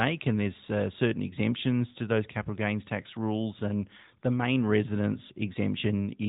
make, and there's uh, certain exemptions to those capital gains tax rules. And the main residence exemption